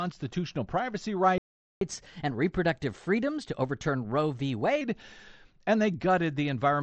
constitutional privacy rights and reproductive freedoms to overturn Roe v. Wade. And they gutted the Environmental